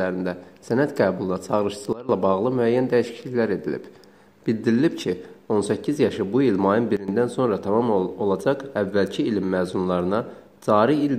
müəssisələrində sənəd qəbuluna çağırışçılarla bağlı müəyyən dəyişikliklər edilib. Bildirilib ki, 18 yaşı bu il mayın 1-dən sonra tamam ol olacaq əvvəlki ilin məzunlarına cari